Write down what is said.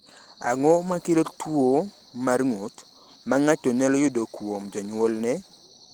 Ang’o ma kelo tuwo mar ng’ut ma ng’ato nyalo yudo kuom jonyuolne